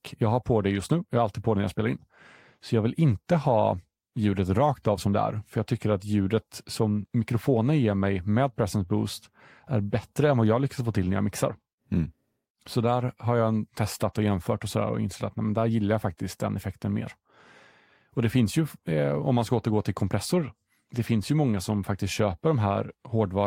Jag har på det just nu. Jag har alltid på det när jag spelar in. Så jag vill inte ha ljudet rakt av som det är, för jag tycker att ljudet som mikrofonen ger mig med presence boost är bättre än vad jag lyckas få till när jag mixar. Mm. Så där har jag testat och jämfört och, så och insett att nej, där gillar jag faktiskt den effekten mer. Och det finns ju, eh, om man ska återgå till kompressor, det finns ju många som faktiskt köper de här